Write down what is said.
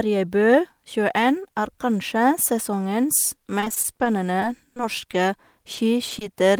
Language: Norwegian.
Tarjei Bø , 21, er kanskje sesongens mest spennende norske skiskytternyhet.